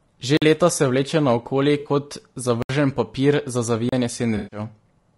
Že leta se vleče naokoli kot zavržen papir za zavijanje sendvičev.